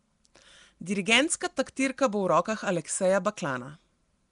Dirigentska taktirka bo v rokah Alekseja Baklana.